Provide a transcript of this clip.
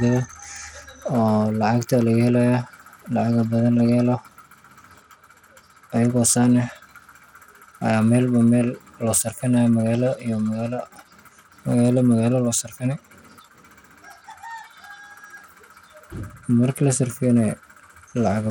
iyaga oo san eh marki lasarfinayo lacag